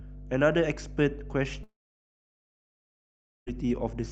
another expert questioned integrity of the